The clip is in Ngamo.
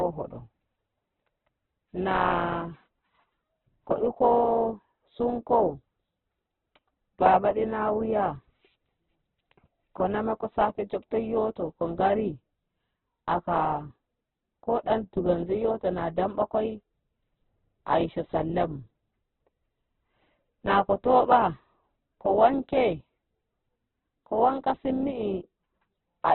ko hoɗo na ko'eko sunko babaɗi na wuya kona ma ko sa jobto yo to ko ngari aka ko dan tugonzi yo to na damɓa koi ashe salla na ko tuɓa ko wanke ko wanke sim mi'e a